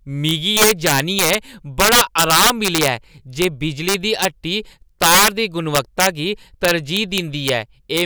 मिगी एह् जान्नियै बड़ा अराम मिलेआ ऐ जे बिजली दी हट्टी तार दी गुणवत्ता गी तरजीह् दिंदी ऐ। एह्